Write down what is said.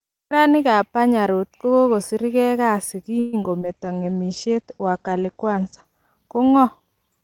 Neranik ab 'panya road' kogokosirgei kasii kigometo ng'eemisiet 'wakali kwanza': ko ng'oo?